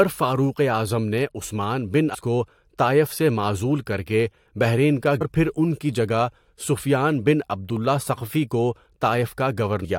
فاروقِ اعظم نے عثمان بن کو طائف سےمعزول کرکےبحرین کاگورنر اور پھر ان کی جگہ سفیان بن عبد اللہ ثقفی کو طائف کا گورنر فرمادیا.